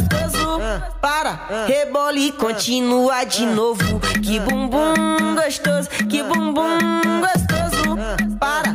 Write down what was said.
gostoso. Para, rebole e continua de novo. Que bumbum gostoso, que bumbum gostoso. Para,